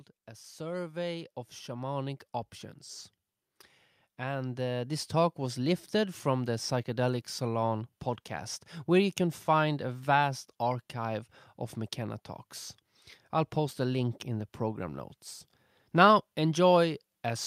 A Survey of Shamanic Options. And uh, this talk was lifted from the Psychedelic Salon podcast, where you can find a vast archive of McKenna talks. I'll post a link in the program notes. Now, enjoy A